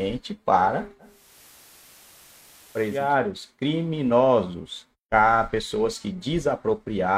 ambiente para presidiários, criminosos, pessoas que desapropriaram